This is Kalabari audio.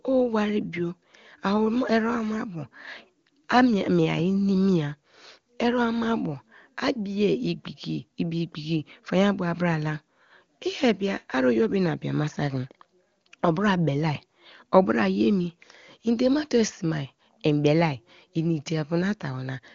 o wari bio awome eremaba a mie-mie ai niniia, a bie igbiki; ibi igbiki faan bo a bra la; i ebia a yiobe na bia ma saki obra belei, obra ye mien dein ma te smea, en belei ini diapu na tawo na